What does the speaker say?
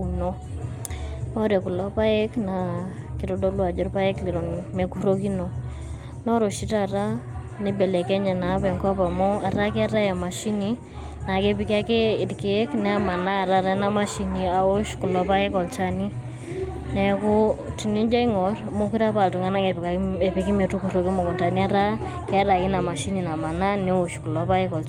ouno, ore kulo paek naa kitodolu ajo irpaek leton mekurrokino naa ore oshi taata neibelekenye naa oshi taata enkop amu etaa keetai emashini naa ekepiki ake irkeek nemanaa taata ina mashini aosh kulo paek olchani. Neeku tenijo aing'orr meekure apa aa iltung'anak epiki metukurroki imukuntan, etaa keetai ake ina mashini namanaa neosh kulo paek